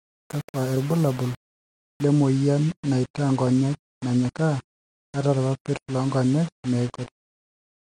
kakua irbulabol le moyian naitaa nkonyek menyikaa ata irpapit loo nkonyek meigut?